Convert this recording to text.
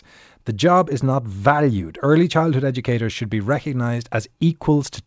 The job is not valued. Early childhood educators should be recognized as equals to